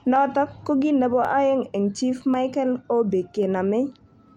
Notok ko ki nebo aeng eng chief Mikel Obi kenamei